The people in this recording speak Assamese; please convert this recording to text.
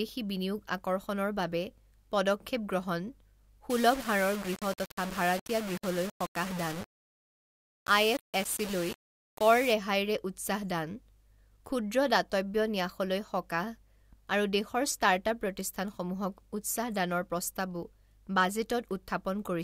বিদেশী বিনিয়োগ আকৰ্ষণৰ বাবে পদক্ষেপ গ্ৰহণ, সুলভ হাৰৰ গৃহ তথা ভাড়াতীয়া গৃহলৈ সকাহ দান, আইএফএছচি লৈ কৰ ৰেহাইৰে উত্সাহ দান, ক্ষুদ্ৰ দাতব্য ন্যাসলৈ সকাহ আৰু দেশৰ ষ্টাৰ্টআপ প্ৰতষ্ঠানসমূহক উত্সাহ দানৰ প্ৰস্তাৱো বাজেটত উথ্থাপন